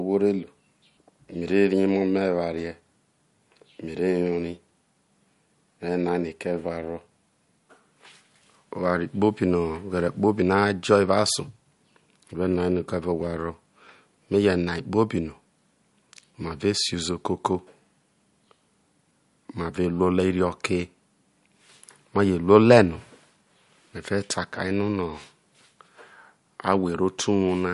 ohwore ru mere rri emo me ware mere yoral meve noaiho kọ e̠ve̠ ha rro oware kpobrno oghere kpobi no ajo evao aso meve no ai no̠ ko̠ eve wha mo me je noai kpobino ma ve si uzoo koko ma veru ole irioke ma je ru ole no meve takae no wha hwere oto uwou na